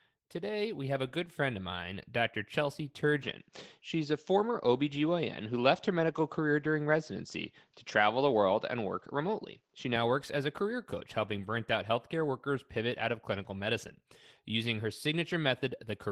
Today, we have a good friend of mine, Dr. Chelsea Turgeon. She's a former OBGYN who left her medical career during residency to travel the world and work remotely. She now works as a career coach, helping burnt out healthcare workers pivot out of clinical medicine. Using her signature method, the